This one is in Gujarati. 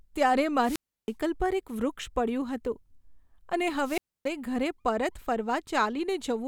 ત્યારે સાઇકલ પર એક વૃક્ષ પડ્યું હતું અને મારે ઘરે પરત ફરવા ચાલીને જવું